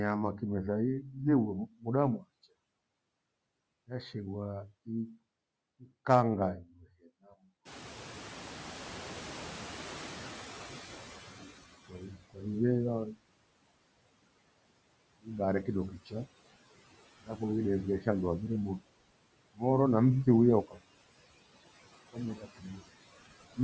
Nyama kimetha hi- jighu muda mwacha. Yashighwa ikangajwe hena moro kwai- kwai nehegha uwi- uibare kindo kicha, halafu ulindengesha handua hangire moro. Moro na mthi wia ukaku- uka- ukauka kwa muda kidogo,